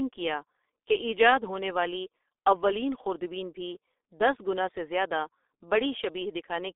کیا کہ ایجاد ہونے والی اولین خوردبین بھی دس گنا سے زیادہ بڑی شبیہ دکھانے